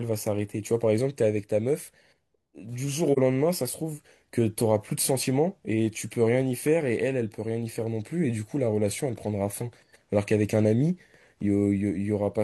va s'arrêter. Tu vois, par exemple, t'es avec ta meuf, du jour au lendemain, ça se trouve que t'auras plus de sentiments et tu peux rien y faire et elle, elle peut rien y faire non plus et du coup la relation elle prendra fin. Alors qu'avec un ami, il y, a- il y- a- il y aura pas